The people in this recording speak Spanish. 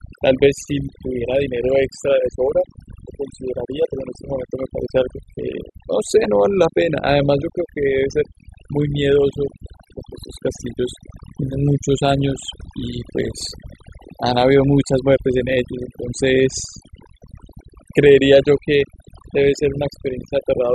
Tal vez si tuviera dinero extra de sobra, lo consideraría, pero en este momento me parece algo que, no sé, no vale la pena. Además, yo creo que debe ser muy miedoso porque estos castillos tienen muchos años y pues han habido muchas muertes en ellos. Entonces, creería yo que debe ser una experiencia aterradora.